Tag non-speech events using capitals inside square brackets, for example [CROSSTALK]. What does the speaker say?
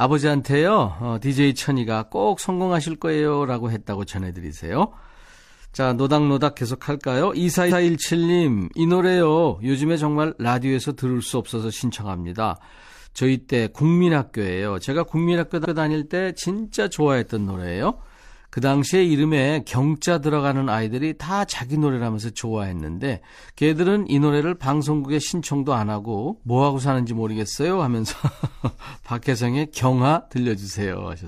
아버지한테요 어, DJ 천이가 꼭 성공하실 거예요 라고 했다고 전해드리세요 자 노닥노닥 계속 할까요 2417님 이 노래요 요즘에 정말 라디오에서 들을 수 없어서 신청합니다 저희 때 국민학교예요 제가 국민학교 다닐 때 진짜 좋아했던 노래예요 그 당시에 이름에 경자 들어가는 아이들이 다 자기 노래라면서 좋아했는데 걔들은 이 노래를 방송국에 신청도 안 하고 뭐 하고 사는지 모르겠어요 하면서 [LAUGHS] 박혜성의 경하 들려주세요 하셨어요.